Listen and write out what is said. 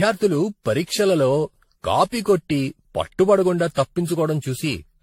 విద్యార్థులు పరీక్షలలో కాపీ కొట్టి పట్టుబడకుండా తప్పించుకోడం చూసి